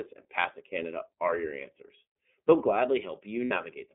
and Path to Canada are your answers. They'll gladly help you navigate the